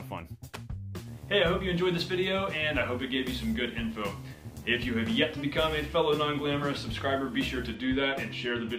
fun. Hey, I hope you enjoyed this video and I hope it gave you some good info. If you have yet to become a fellow non-glamorous subscriber, be sure to do that and share the